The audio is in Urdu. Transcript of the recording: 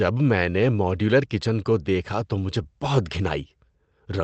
جب میں نے ماڈیولر کچن کو دیکھا تو مجھے بہت گھن آئی۔